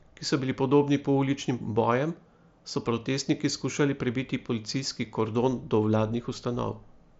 ki so bili podobni pouličnim bojem, so protestniki skušali prebiti policijski kordon do vladnih ustanov.